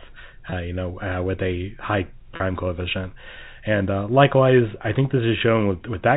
uh, you know uh, with a high crime coefficient and uh, likewise, I think this is shown with, with that